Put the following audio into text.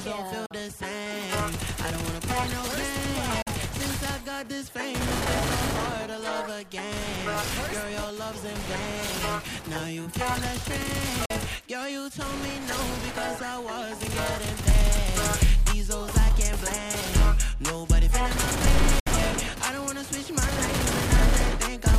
don't feel the same. I don't wanna play no game. Since I got this fame, it's been so hard to love again. Girl, your love's in vain. Now you feel the shame. Girl, you told me no because I wasn't getting paid.